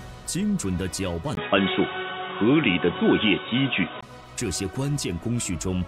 精准的搅拌参数，合理的作业机具。这些关键工序中